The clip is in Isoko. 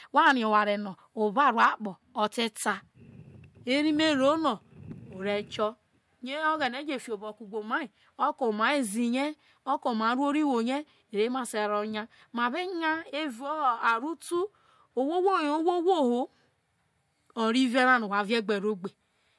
oware no obare akpo o te ta re oghene je fi oboho ke oma ma be nya evae aro tu ohwo ohwo you ohwo ohwo hu orive ra no wha ve ye